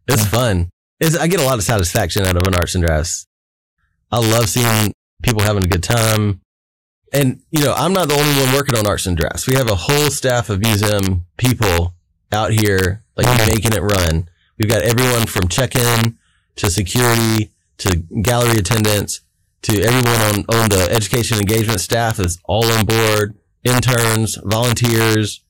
It's yeah. fun. It's, I get a lot of satisfaction out of an arts and draughts. I love seeing people having a good time. And, you know, I'm not the only one working on arts and draughts. We have a whole staff of museum people out here, like mm. making it run. We've got everyone from check in to security to gallery attendants to everyone on, on the education engagement staff is all on board, interns, volunteers,